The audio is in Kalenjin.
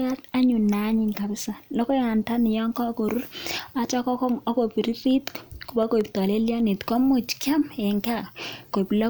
anyun neanyiny kabisa. Logoyaandani, yon kokorur, yeityoo KO kong ak kobiririt iboo koteleyoonit koimuch kiam en gaa koik